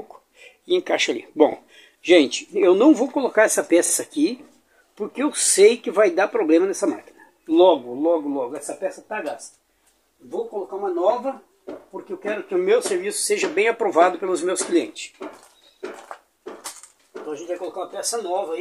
pouco e encaixa ali. Bom, gente, eu não vou colocar essa peça aqui, porque eu sei que vai dar problema nessa máquina. Logo, logo, logo, essa peça tá gasta. Vou colocar uma nova, porque eu quero que o meu serviço seja bem aprovado pelos meus clientes. Então a gente vai colocar uma peça nova